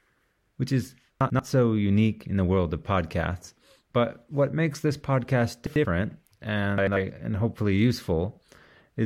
which is not so unique in the world of podcasts, but what makes this podcast different and I and hopefully useful is